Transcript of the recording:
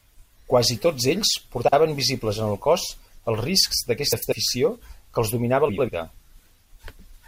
Quasi tots ells portaven visibles en el cos els riscs d'aquesta afició que els dominava la vida.